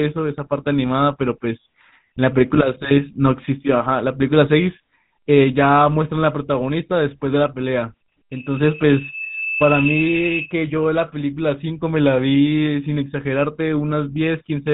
eso, esa parte animada, pero pues en la película 6 no existió. Ajá. La película 6 eh, ya muestran la protagonista después de la pelea. Entonces, pues para mí que yo la película 5 me la vi sin exagerarte unas 10 15